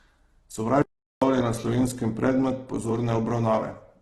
Sovražni govor je na Slovenskem predmet pozorne obravnave.